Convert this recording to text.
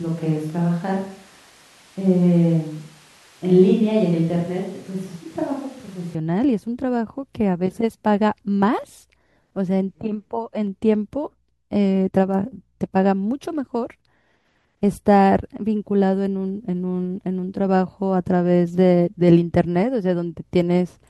lo que es trabajar eh, en línea y en internet, pues es un trabajo profesional y es un trabajo que a veces paga más, o sea, en tiempo, en tiempo eh, traba- te paga mucho mejor estar vinculado en un, en un, en un trabajo a través de, del internet, o sea, donde tienes